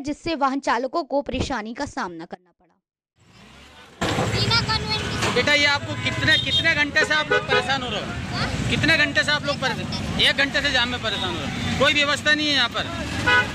जिससे वाहन चालकों को परेशानी का सामना तो बेटा ये आपको कितने कितने घंटे से आप लोग परेशान हो रहे हो कितने घंटे से आप लोग परेशान एक घंटे से जाम में परेशान हो रहे हो कोई व्यवस्था नहीं है यहाँ पर